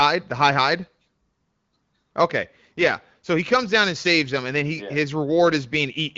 hide, the high hide. Okay. Yeah. So he comes down and saves them, and then he yeah. his reward is being eaten,